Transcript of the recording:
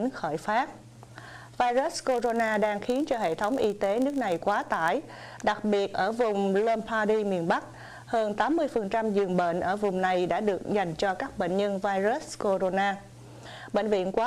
khởi phát. Virus corona đang khiến cho hệ thống y tế nước này quá tải, đặc biệt ở vùng Lombardy miền Bắc. Hơn 80% giường bệnh ở vùng này đã được dành cho các bệnh nhân virus corona. Bệnh viện quá